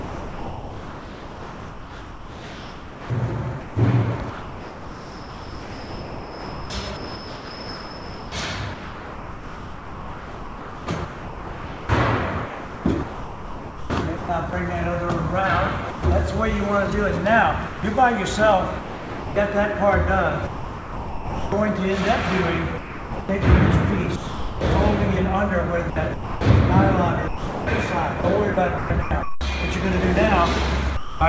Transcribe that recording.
the way you want to do it. Now, you're by yourself, you got that part done. What you're going to end up doing is taking this piece and folding it under where that nylon is on the inside. Don't worry about it right now. What you're going to do now, by